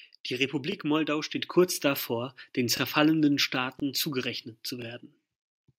Die Republik Moldau steht kurz davor, den zerfallenden Staaten zugerechnet zu werden.